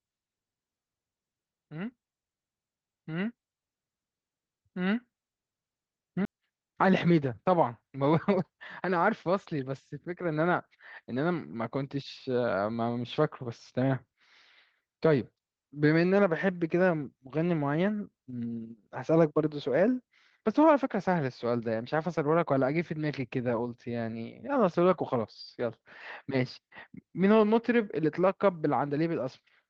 مم؟ مم؟ مم؟ مم؟ علي حميده طبعا ما هو- انا عارف اصلي بس الفكره ان انا ان انا ما كنتش ما مش فاكره بس تمام طيب بما ان انا بحب كده مغني معين مم، هسألك برضو سؤال بس هو على فكرة سهل السؤال ده يعني مش عارف اسأله لك ولا اجي في دماغي كده قلت يعني يلا اسأله لك وخلاص يلا ماشي مين هو المطرب اللي اتلقب بالعندليب الاسمر